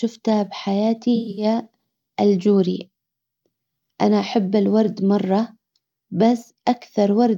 شفتها بحياتي هي الجوري. انا احب الورد مرة بس اكثر ورد